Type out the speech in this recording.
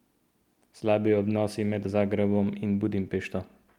Slabi odnosi med Zagrebom in Budimpešto?